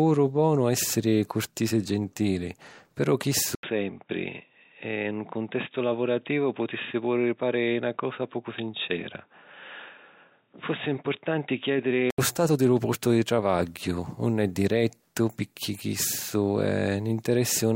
puru bonu èssiri curtisi e gentili, però chistu sempri, e ‘n cuntestu lavorativu, putissi pàriri na cosa pocu sincera. Fussi ‘mpurtanti chièdiri lu statu di lu postu di travagghiu, unni è direttu, picchì chistu è 'n interessi